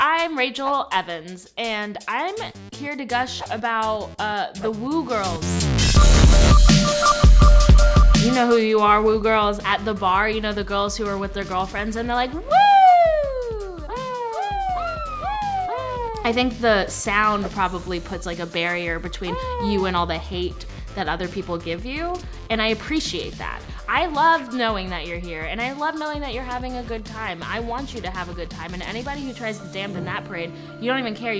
I'm Rachel Evans, and I'm here to gush about uh, the Woo Girls. You know who you are, Woo Girls, at the bar. You know the girls who are with their girlfriends, and they're like, Woo! I think the sound probably puts like a barrier between you and all the hate that other people give you. And I appreciate that. I love knowing that you're here and I love knowing that you're having a good time. I want you to have a good time. And anybody who tries to dampen that parade, you don't even care.